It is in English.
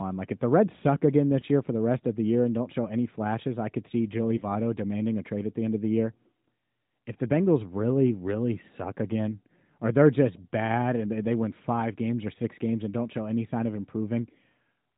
on. Like if the Reds suck again this year for the rest of the year and don't show any flashes, I could see Joey Votto demanding a trade at the end of the year. If the Bengals really, really suck again, or they're just bad and they, they win five games or six games and don't show any sign of improving.